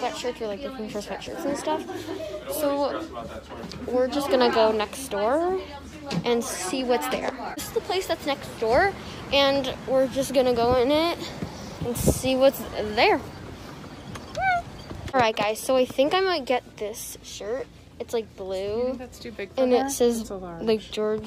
sweatshirts. We're like looking for sweatshirts and stuff. So we're just gonna go next door and see what's there. This is the place that's next door, and we're just gonna go in it and see what's there. Alright guys, so I think I might get this shirt. It's like blue. That's too big And her? it says like George,